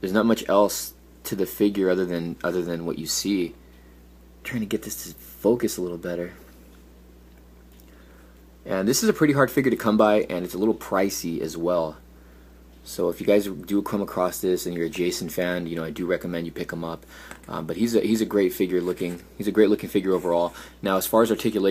there's not much else to the figure other than other than what you see trying to get this to focus a little better. And this is a pretty hard figure to come by, and it's a little pricey as well. So if you guys do come across this and you're a Jason fan, you know I do recommend you pick him up. Um, but he's a, he's a great figure looking. He's a great looking figure overall. Now as far as articulation